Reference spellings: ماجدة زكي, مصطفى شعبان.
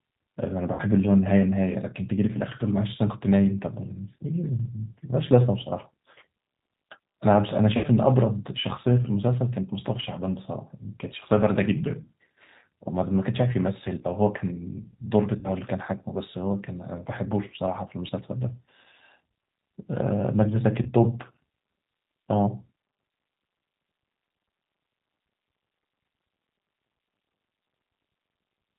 انا بحب اللي هو النهايه نهايه لكن تجي لي في الاخر تقول لي معلش أصل انا كنت نايم طب يعني ملهاش لازمه بصراحه انا بس انا شايف ان ابرد شخصيه في المسلسل كانت مصطفى شعبان بصراحه يعني كانت شخصيه بارده جدا وما ما كانش عارف يمثل او هو كان الدور بتاعه اللي كان حاكمه بس هو كان انا ما بحبوش بصراحه في المسلسل ده آه ماجدة زكي الطب اه